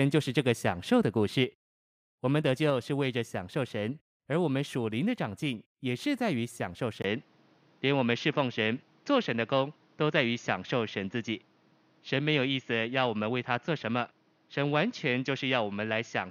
就是这个享受的故事。我们得救是为着享受神，而我们属灵的长进也是在于享受神，连我们侍奉神、做神的功，都在于享受神自己。神没有意思要我们为他做什么，神完全就是要我们来享